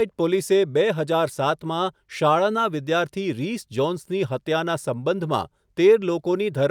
પોલીસે બે હજાર સાતમાં શાળાના વિદ્યાર્થી રિસ જોન્સની હત્યાના સંબંધમાં તેર લોકોની